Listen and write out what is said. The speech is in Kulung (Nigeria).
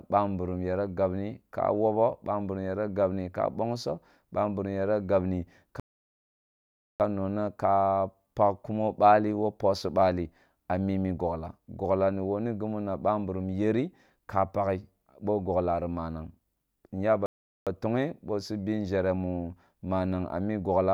bamburum yera gabani ka wogho bamburum yara gabni ka bongso bamburum yara gabni nongna ka pakh kumo bali wo posi bah amimi bogla gogla ni wani gemu na ba mburum yeri wani gimu na ba mbururm yeri ka pakhi bo gogla ri manag nyaba toghe bosi be nghere mu manang a mu gogla